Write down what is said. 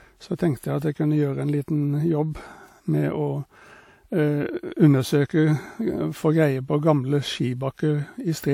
Så tenkte jeg at jeg kunne gjøre en liten jobb med å undersøke få greie på gamle skibakker i Strinda.